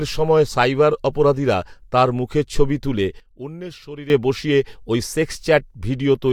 সময় সাইবার অপরাধীরা তাঁর মুখের ছবি তুলে, অন্যের শরীরে বসিয়ে ওই সেক্স চ্যাট ভিডিও